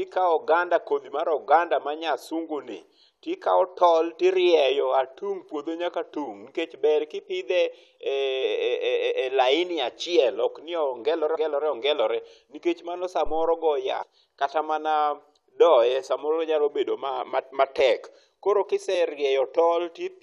ikawo oganda, kodhi mar oganda ma nyasungu ni ti kawo tol tirieyo a tung' puodho nyaka tung' nikech ber kipidhe e laini achiel ok ni ongelore ongelore ongelore. Nikech mano samoro goyo yath kata mana doye samoro nyalo bedo matek. Koro kiserieyo tol